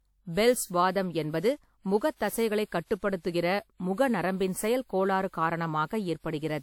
Bells வாதம் என்பது, முகத் தசைகளைக் கட்டுப்படுத்துகிறமுக நரம்பின் செயல்கோளாறு காரணமாக ஏற்படுகிறது.